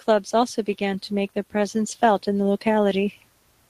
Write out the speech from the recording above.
clubs also began to make their presence felt in the locality.